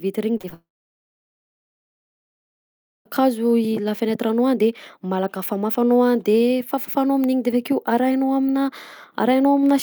vitre iny de kakazo lafenetranao de malaka famafa anao a de fafanao amin'iny de avakeo arahinao amina arahinao amina